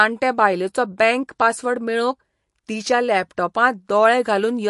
जांटे बायलेचो bank password मेळोवंक तिच्या लॅपटॉपांत दोळे घालून